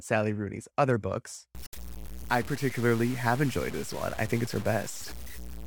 Sally Rooney's other books. I particularly have enjoyed this one. I think it's her best.